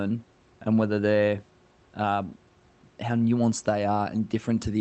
and whether they're um, how nuanced they are and different to